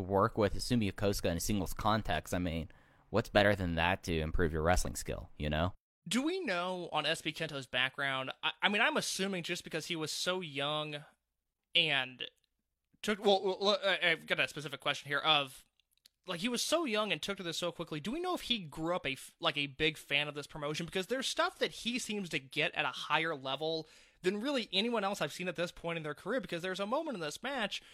work with Asumi Yokosuka in a singles context, I mean, what's better than that to improve your wrestling skill, you know? Do we know on SB Kento's background? I, I mean, I'm assuming just because he was so young and took well i've got a specific question here of like he was so young and took to this so quickly do we know if he grew up a like a big fan of this promotion because there's stuff that he seems to get at a higher level than really anyone else i've seen at this point in their career because there's a moment in this match